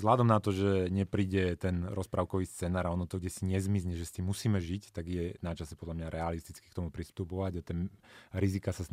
vzhľadom na to, že nepríde ten rozprávkový scenár a ono to kde si nezmizne, že si musíme žiť, tak je na čase podľa mňa realisticky k tomu pristupovať a ten rizika sa